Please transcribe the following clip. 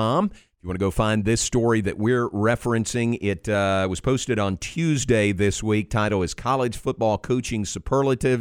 If you want to go find this story that we're referencing, it uh, was posted on Tuesday this week. Title is College Football Coaching Superlatives,